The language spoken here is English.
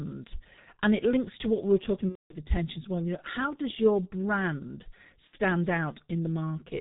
And it links to what we were talking attention as well. You know, how does your brand stand out in the market?